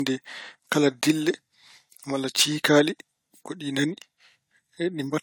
kala dille walla ciikaali ko ɗi nani. Ɗi mbaɗta